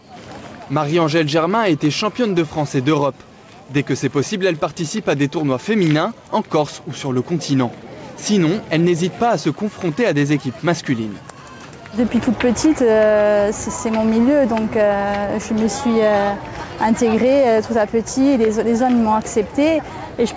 Marie-Angèle Germain a été championne de France et d'Europe. Dès que c'est possible, elle participe à des tournois féminins en Corse ou sur le continent. Sinon, elle n'hésite pas à se confronter à des équipes masculines. Depuis toute petite, euh, c'est mon milieu, donc euh, je me suis euh, intégrée tout à petit, les, hommes m'ont acceptée, et je